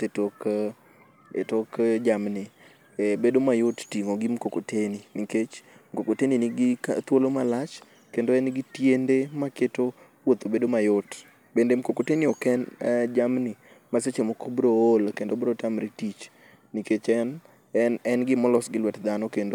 e tok e tok jamni, bedo mayot ting'o gi mkokoteni nikech mkokoteni nigi thuolo malach. Kendo en gi tiende ma keto wuoth bedo mayot. Bende mkokoteni ok en jamni ma seche moko biro ol kendo biro tamore tich. Nikech en en en gima olos gi lwet dhano kendo